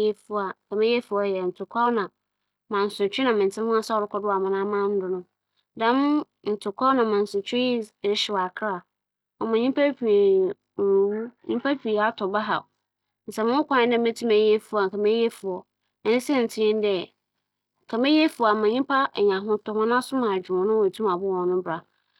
a, nkyɛ ͻbɛyɛ